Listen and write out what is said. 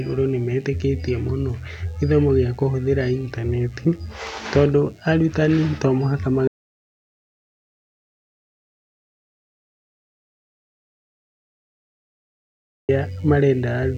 igũrũ nĩ metikĩtie mũno gĩthomo gĩa kũhũthĩra intaneti. Tondũ arutani to mũhaka magathiĩ kĩrĩa marenda